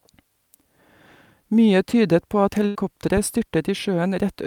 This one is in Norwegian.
Mye tydet på at helikopteret styrtet i sjøen rett